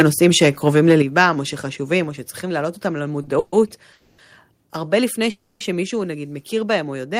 נושאים שקרובים לליבם, או שחשובים, או שצריכים להעלות אותם למודעות, הרבה לפני שמישהו נגיד מכיר בהם או יודע